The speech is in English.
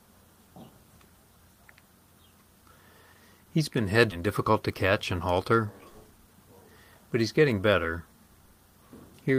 He's been head and difficult to catch and halter, but he's getting better. Here